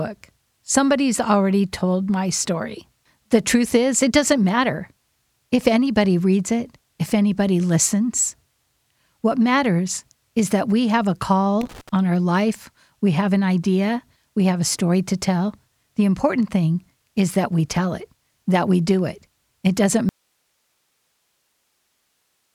book? Somebody's already told my story. The truth is, it doesn't matter if anybody reads it, if anybody listens. What matters is that we have a call on our life, we have an idea, we have a story to tell. The important thing is that we tell it, that we do it. It doesn't